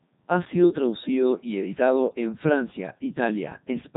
Ha sido traducido y editado en Francia, Italia,